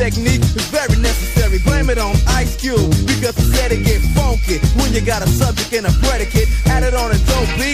technique is very necessary. Blame it on Ice Cube, because he said it get funky. When you got a subject and a predicate, add it on a dope beat,